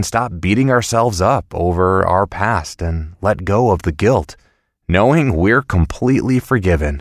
stop beating ourselves up over our past and let go of the guilt, knowing we're completely forgiven